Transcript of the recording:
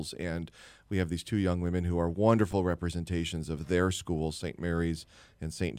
and we have these two young women who are wonderful representations of their schools, St. Mary's and St.